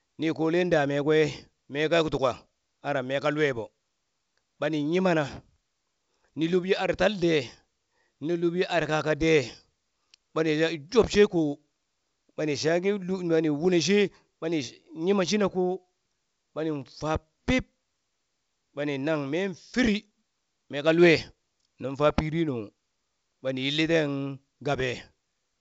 ni kolen da mee kwe mee ka tuka ara mee ka lueɓo ɓanin nyima na, ni lubye ar tal de ni lub ye ar kaa ka de, ɓani ys jobshe ko ɓani shake ni ɓani wune she ɓani yima shina ko ɓanin fa pip ɓani nang meen furi mee ka lue nanfa furi nu ɓani yilli ten gaɓe,